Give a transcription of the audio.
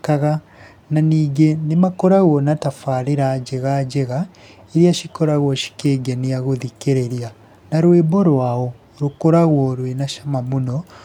na ningĩ nĩ makoragwo na tabarĩra njega njega iria cikoragwo cikĩngenia gũthikĩrĩria. Na rũimbo rwao rũkoragwo rũĩna cama mũno,